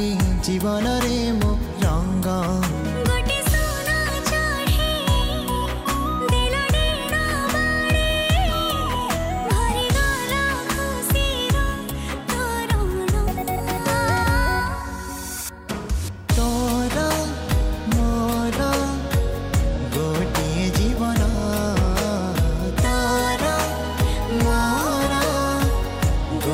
জীবনরে